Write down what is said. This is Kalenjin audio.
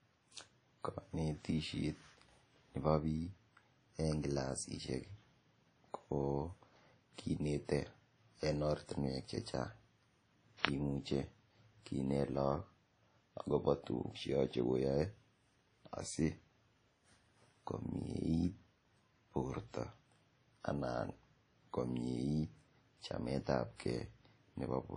Kanetishet Nebo bik en clasishek ko kinete en oratinwek chechang imuche Kinet logok akoba tuguk cheyache koyae asikomyeit borta anan komyeit chamet ab gei